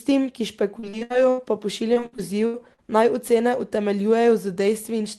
Tistim, ki špekulirajo, pa pošiljam poziv, naj ocene utemeljujejo z dejstvi in